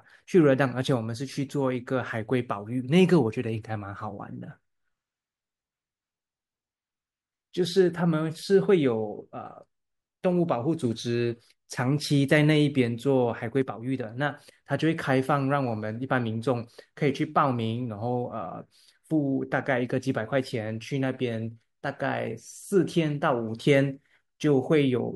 去热浪，而且我们是去做一个海龟保育，那个我觉得应该蛮好玩的。就是他们是会有呃动物保护组织长期在那一边做海龟保育的，那他就会开放让我们一般民众可以去报名，然后呃付大概一个几百块钱去那边，大概四天到五天就会有